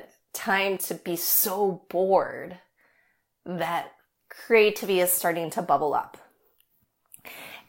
time to be so bored that creativity is starting to bubble up.